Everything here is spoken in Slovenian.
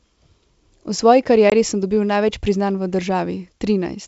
V svoji karieri sem dobil največ priznanj v državi, trinajst.